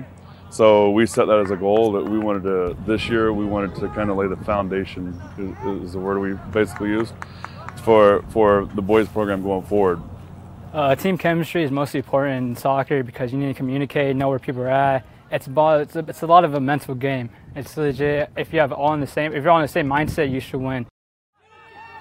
So we set that as a goal that we wanted to this year. We wanted to kind of lay the foundation is, is the word we basically used for, for the boys program going forward? Uh, team chemistry is mostly important in soccer because you need to communicate, know where people are at. It's about it's a, it's a lot of a mental game. It's legit. If you have all in the same, if you're on the same mindset, you should win.